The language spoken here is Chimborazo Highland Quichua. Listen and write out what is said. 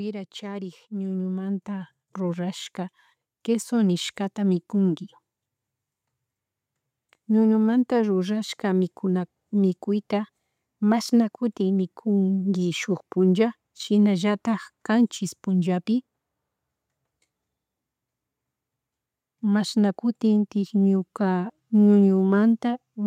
wira charik ñuñumanta rurashka queso nishkata mikunki, ñuñumanta rurashka mikuna mikuyta mashnakutin mikunki shuk puncha, shinallatak kanchis punchapi, mashnakutintik ñuka ñuñumanta